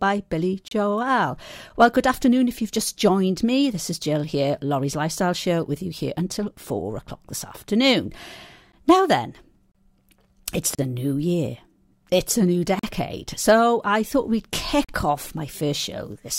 by Billy Joel. Well, good afternoon if you've just joined me. This is Jill here, Lawrie's Lifestyle Show, with you here until four o'clock this afternoon. Now then, it's the new year. It's a new decade. So I thought we'd kick off my first show